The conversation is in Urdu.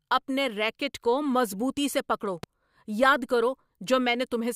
اپنے ریکٹ کو مضبوطی سے پکڑو۔ یاد کرو جو میں نے تمہیں